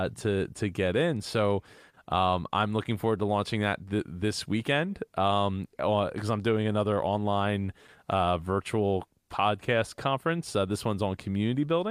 to to get in. So. Um, I'm looking forward to launching that th- this weekend because um, uh, I'm doing another online uh, virtual podcast conference. Uh, this one's on community building.